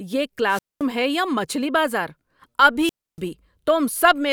یہ classroom ہے یا مچھلی بازار؟ ابھی ابھی تم سب